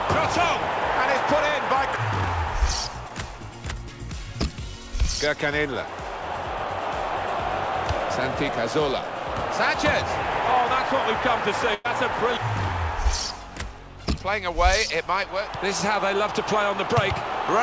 cross on, and it's put in by... Gökhan Inler. Santi Cazorla. Sanchez! Oh, that's what we've come to see. That's a brilliant... Playing away, it might work. This is how they love to play on the break.